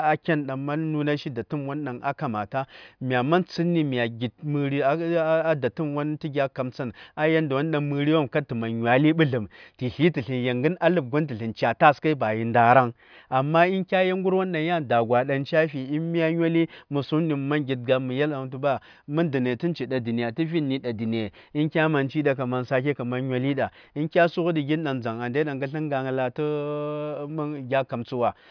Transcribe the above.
ken, ɗaŋ ma nuna shi datəm won ɗaŋ a kamata. Mya man tsətni, mya zhit mə:ri a datəm won tə gya kamtsan a yandayodaŋ mə:ri wopm kar tə man nyalli ɓəzləm tə sli tə slən yel gən a ləb gwon tə slən ca: ta:s kai, ba yi nda:raŋ. Amma in kya gərwon ɗaŋ yan da̱gwa ɗaŋ ca: fi in ya nyoli, mə sumɗi mə man zhid ga:m mə yelghən, tu ɓa, mən dənetən ci ɗa dənesa tə fi nə ni ɗa dəne? In kya man sli ɗa kə man sake kə nyoli ɗa. In kya sughəɗi gin ɗaŋ dzaŋ a ndai ɗaŋ ka slən nga: ŋa:la tə gya kamtsa wa.